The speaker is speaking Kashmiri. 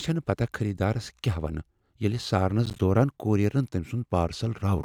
چھنہٕ پتہ خریدارس كیاہ وَنہٕ ییلہِ سارنس دوران كوریرن تمۍ سُند پارسل راوروو